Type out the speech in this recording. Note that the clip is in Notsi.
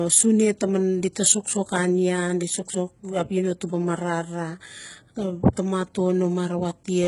sune taman di taa soxsxo anian soxsox a bia no tuba marang no tomato no mara watiaa